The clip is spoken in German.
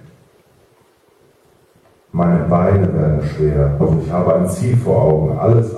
Meine Beine werden schwer. noch, ich habe ein Ziel vor Augen, alles